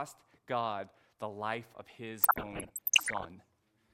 God the life of his own son.